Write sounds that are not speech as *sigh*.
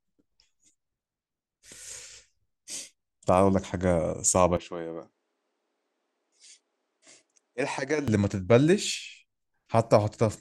*laughs* تعال اقول لك حاجه صعبه شويه بقى ايه الحاجه اللي ما تتبلش حتى لو حطيتها في